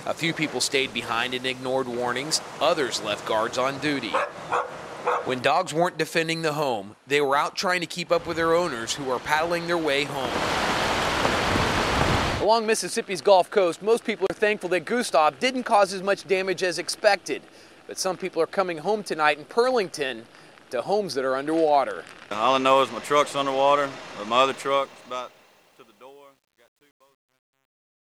A few people stayed behind and ignored warnings. Others left guards on duty. When dogs weren't defending the home, they were out trying to keep up with their owners who are paddling their way home. Along Mississippi's Gulf Coast, most people are thankful that Gustav didn't cause as much damage as expected. But some people are coming home tonight in Pearlington to homes that are underwater. All I know is my truck's underwater, but my other truck's about to the door. We've got two boats wrapped around a tree